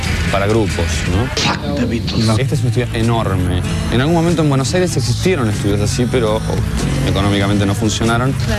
para grupos, ¿no? Este es un estudio enorme. En algún momento en Buenos Aires existieron estudios así, pero económicamente no funcionaron.